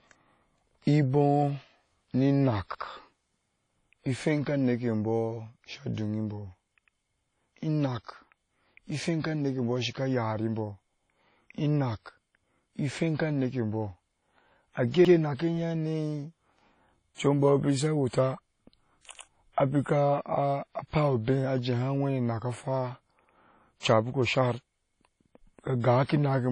Iboo ninak iwhenka nekebɔ sha donyin bo inak iwhenke enenbo shika yarinbo inak iwhenke enenbo agenken hyihanei cuibo bisha wota abika aa purawo bee ajiiha awene nak ahwe car bɔkɔshar agacki ankembo